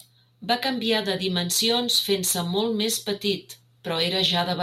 Va canviar de dimensions fent-se molt més petit, però era ja